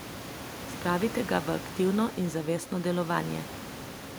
Spravite ga v aktivno in zavestno delovanje.